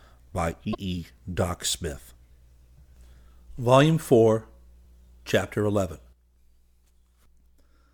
by E. E. Doc Smith. Volume 4, Chapter 11.